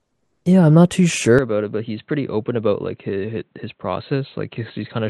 Yeah, I'm not too sure about it, but he's pretty open about like his his process. Like he's, he's kind of